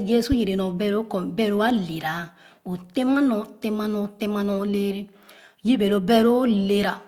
su yere nor beloo kɔ mɛ beloo a lɛra o tema nor tema nor tema nor lɛɛrɛ yebe lo beloo lɛɛrɛ yebe lo beloo lɛɛla